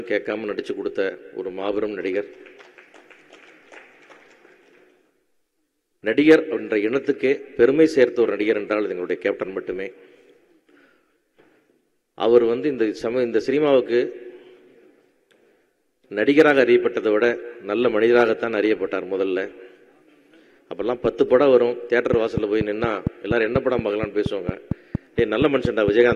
கேட்காம நடிச்சு கொடுத்த ஒரு மாபெரும் நடிகர் நடிகர் என்ற இனத்துக்கே பெருமை சேர்த்த ஒரு நடிகர் என்றால் எங்களுடைய கேப்டன் மட்டுமே அவர் வந்து இந்த சம இந்த சினிமாவுக்கு நடிகராக அறியப்பட்டதை விட நல்ல மனிதராகத்தான் அறியப்பட்டார் முதல்ல அப்போல்லாம் பத்து படம் வரும் தேட்டர் வாசலில் போய் நின்னா எல்லாரும் என்ன படம் பார்க்கலான்னு பேசுவாங்க ஏ நல்ல மனுஷன்டா விஜயகாந்த்